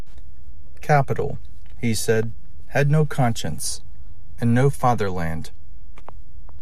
Capital, he said, had no conscience and no fatherland.